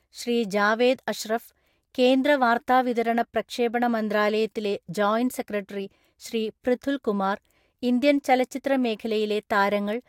ശ്രീ ജാവേദ് അഷ്റഫ്, കേന്ദ്ര വാർത്താവിതരണ പ്രക്ഷേപണ മന്ത്രാലയത്തിലെ joint secretary Shri Prithul Kumar, Indian ചലച്ചിത്ര മേഖലയിലെ താരങ്ങൾ